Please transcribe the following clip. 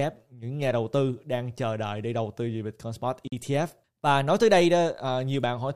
những nhà đầu tư đang chờ đợi để đầu tư về Bitcoin Spot ETF và nói tới đây đó, à, nhiều bạn hỏi